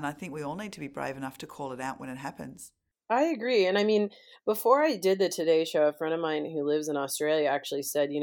I think we all need to be brave enough to call it out when it happens. I agree. And I mean, before I did the Today Show, a friend of mine who lives in Australia actually said, you